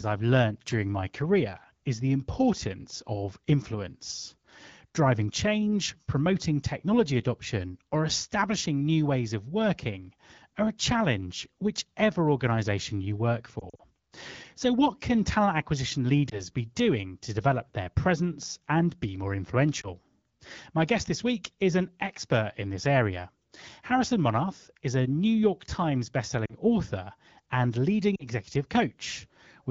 I've learnt during my career is the importance of influence. Driving change, promoting technology adoption, or establishing new ways of working are a challenge whichever organisation you work for. So, what can talent acquisition leaders be doing to develop their presence and be more influential? My guest this week is an expert in this area. Harrison Monarth is a New York Times bestselling author and leading executive coach